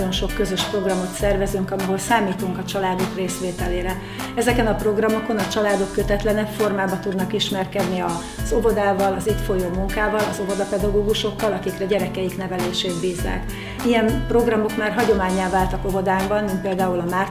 sok közös programot szervezünk, ahol számítunk a családok részvételére. Ezeken a programokon a családok kötetlenebb formába tudnak ismerkedni az óvodával, az itt folyó munkával, az óvodapedagógusokkal, akikre gyerekeik nevelését bízzák. Ilyen programok már hagyományá váltak óvodánkban, mint például a